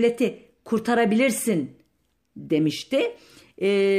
devleti kurtarabilirsin demişti.